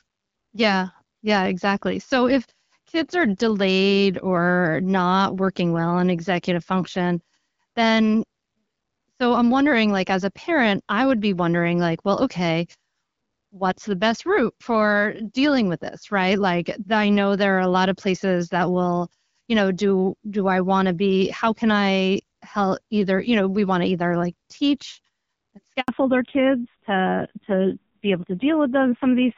Yeah. Yeah, exactly. So if kids are delayed or not working well in executive function, then so I'm wondering like as a parent, I would be wondering like, well, okay, what's the best route for dealing with this, right? Like I know there are a lot of places that will, you know, do do I want to be how can I help either, you know, we want to either like teach scaffold our kids to to be able to deal with them some of these